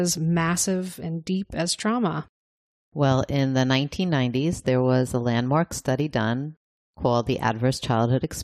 as massive and deep as trauma? Well, in the 1990s, there was a landmark study done called the Adverse Childhood